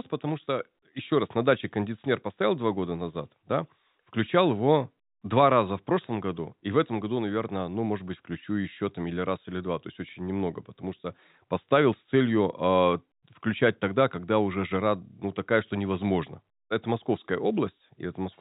потому что, еще раз, на даче кондиционер поставил два года назад, да, включал его два раза в прошлом году, и в этом году, наверное, ну, может быть, включу еще там или раз, или два, то есть очень немного, потому что поставил с целью э, включать тогда, когда уже жара, ну, такая, что невозможно это Московская область, и это